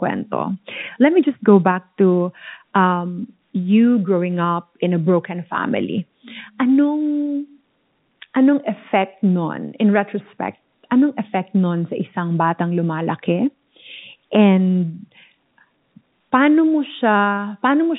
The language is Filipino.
kwento. Let me just go back to um, you growing up in a broken family. Anong, anong effect nun, in retrospect, anong effect nun sa isang batang lumalaki? And paano mo siya, paano mo